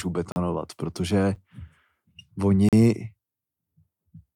ubetonovat, protože oni